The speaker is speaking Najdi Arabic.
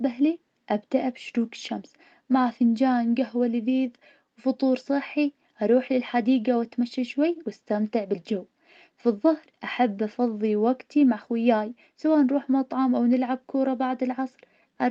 لي, أبدأه بشروق الشمس, مع فنجان قهوة لذيذ, وفطور صحي, أروح للحديقة واتمشي شوي واستمتع بالجو, فالظهر أحب افضي وقتي مع خوياي, سواء نروح مطعم أو نلعب كورة بعد العصر,